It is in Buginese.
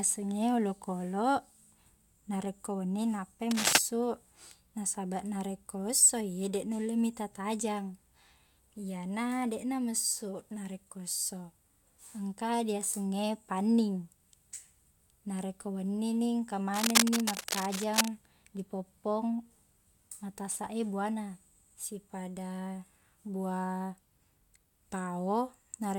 diasengnge olokkolok narekko wenni nappai messuq. Nasabaq narekko esso i, deqnulle mita tajang. Iyana deqna messu narekko esso. Engka liasengnge panning. Narekko wennini, engka manengni makkajang ri pong-pong matasa e buana. Sippada bua pao.